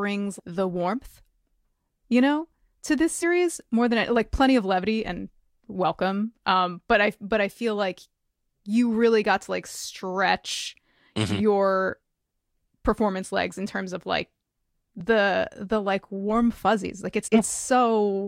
brings the warmth, you know, to this series more than like plenty of levity and welcome. Um, but I but I feel like you really got to like stretch mm-hmm. your performance legs in terms of like the the like warm fuzzies. Like it's it's so